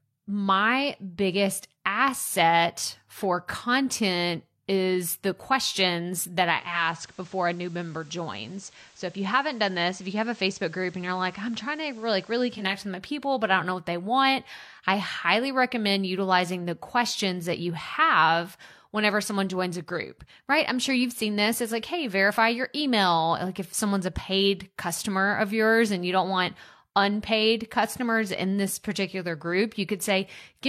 my biggest asset for content is the questions that I ask before a new member joins. So if you haven't done this, if you have a Facebook group and you're like, I'm trying to really, like really connect with my people, but I don't know what they want, I highly recommend utilizing the questions that you have whenever someone joins a group, right? I'm sure you've seen this. It's like, hey, verify your email. Like if someone's a paid customer of yours and you don't want unpaid customers in this particular group, you could say, Give